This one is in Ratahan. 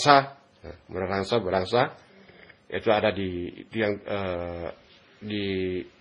murarangsa eto ada di tiang